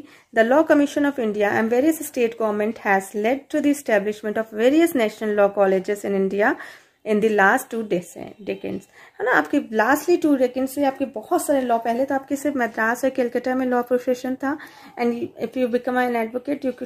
the Law Commission of India and various state government has led to the establishment of various national law colleges in India in the last two decades है ना आपके lastly to डेकेंड्स से आपके बहुत सारे law पहले तो आपके सिर्फ मद्रास और कलकत्ता में लॉ प्रोफेशन था and if you become an advocate you